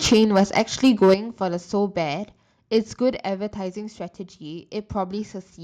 chain was actually going for the so bad it's good advertising strategy it probably succeeded